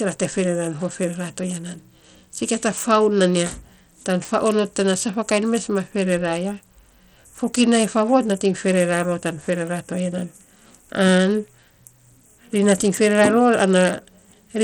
ra te fereran fo ferera toya nan. tsikia to fau nan ya, tan fau ot ta saf a kain mes ma ferera ya. fokinai faavot nating ferera ror tan ferera toya nan, an ri nating ferera ror ana